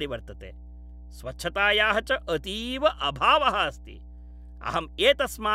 वर्तते, स्वच्छतायाः च अतीव अभावः अस्ति। अहम् एतस्मात्